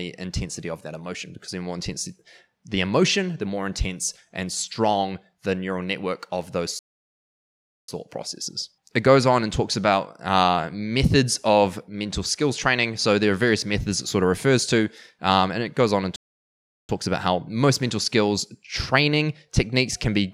the intensity of that emotion. Because the more intense the emotion, the more intense and strong the neural network of those thought processes it goes on and talks about uh, methods of mental skills training. So there are various methods it sort of refers to, um, and it goes on and talks about how most mental skills training techniques can be